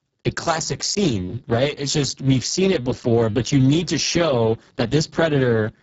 a classic scene, right? It's just we've seen it before, but you need to show that this predator